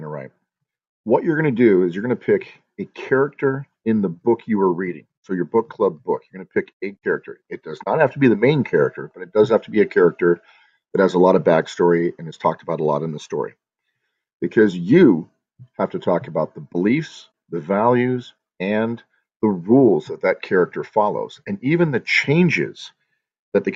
to write. What you're going to do is you're going to pick a character in the book you are reading. So your book club book, you're going to pick a character. It does not have to be the main character, but it does have to be a character that has a lot of backstory and is talked about a lot in the story. Because you have to talk about the beliefs, the values, and the rules that that character follows, and even the changes that the